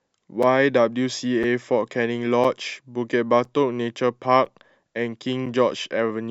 Y W C A fort Canning Lodge Bukit Batok Nature Park and King George's Avenue